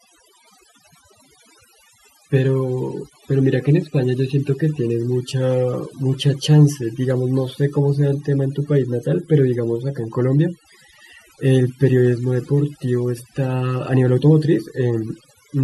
pero, pero mira que en España yo siento que tienes mucha, mucha chance. Digamos, no sé cómo sea el tema en tu país natal, pero digamos acá en Colombia, el periodismo deportivo está a nivel automotriz. em, no